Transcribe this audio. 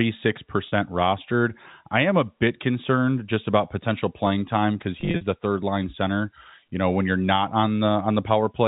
36% rostered. I am a bit concerned just about potential playing time because he is the third line center. You know, when you're not on the on the power play